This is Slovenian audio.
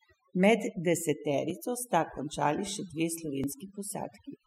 Med deseterico sta končali še dve slovenski posadki.